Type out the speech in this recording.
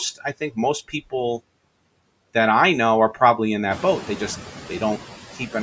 I think most people that I know are probably in that boat. They just they don't keep an